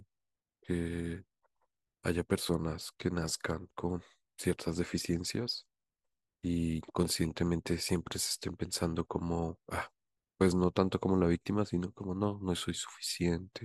que haya personas que nazcan con ciertas deficiencias y conscientemente siempre se estén pensando como, ah, pues no tanto como la víctima, sino como no, no soy suficiente.